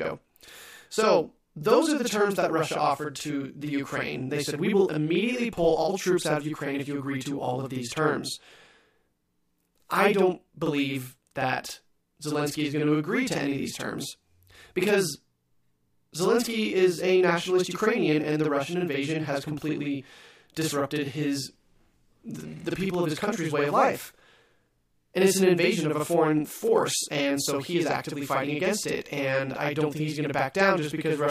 ago. So, those are the terms that Russia offered to the Ukraine. They said, We will immediately pull all troops out of Ukraine if you agree to all of these terms. I don't believe that Zelensky is going to agree to any of these terms because Zelensky is a nationalist Ukrainian and the Russian invasion has completely disrupted his the, the people of his country's way of life and it's an invasion of a foreign force and so he is actively fighting against it and i don't think he's going to back down just because russia